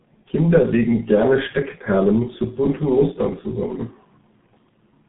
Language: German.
Kinder legen gerne Steckperlen zu bunten Mustern zusammen.